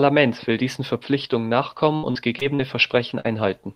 Parlament will diesen Verpflichtungen nachkommen und gegebene Versprechen einhalten.